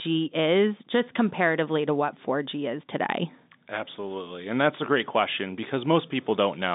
is, just comparatively to what 4G is today. Absolutely. And that's a great question because most people don't know.